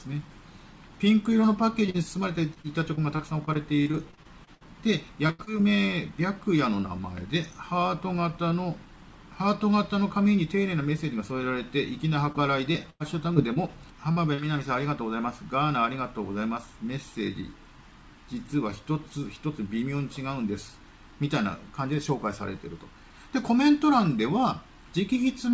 すね。ピンク色のパッケージに包まれていたチョコがたくさん置かれている。で、役名、白夜の名前で、ハート型のハート型の紙に丁寧なメッセージが添えられて、粋な計らいで、ハッシュタグでも、浜辺美波さんありがとうございます。ガーナありがとうございます。メッセージ、実は一つ一つ微妙に違うんです。みたいな感じで紹介されてると。で、コメント欄では、直筆